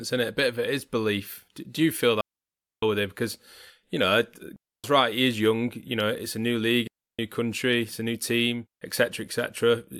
it? a bit of it is belief. Do you feel that, with him? Because you know, right. He is young. You know, it's a new league, new country, it's a new team, etc., etc.